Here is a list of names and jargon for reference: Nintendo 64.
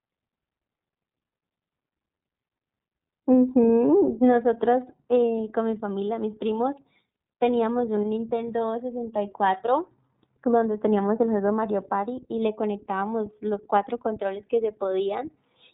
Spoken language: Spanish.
Ujú. Nosotros eh, con mi familia, mis primos, teníamos un Nintendo sesenta y cuatro donde teníamos el juego de Mario Party y le conectábamos los cuatro controles que se podían